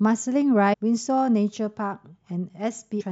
Marsiling Rise Windsor Nature Park and S B